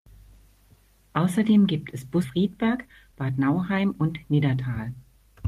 Außerdem gibt es Friedberg, Bad Nauheim und Niddatal.